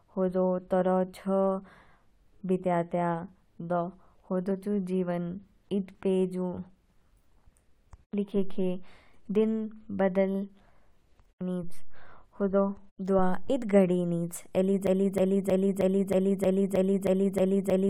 होदो तोरो छ बित्यतया। दो होदो चू जीवन ईद पेज ऊ लिखेखे दिन बदल नीच। होदो दवा ईद घडी नीच एलिज़ाबेथ, हातू